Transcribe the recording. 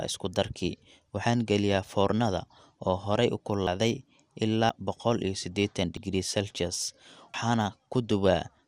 isku darkii, waxaan galiyaa foornada oo hore ukululaade ila boqol iyo sideetan degrees, waxaana kudubaa